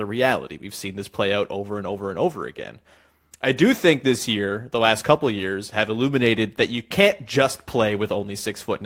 the reality. We've seen this play out over and over and over again. I do think this year, the last couple years, have illuminated that you can't just play with only six foot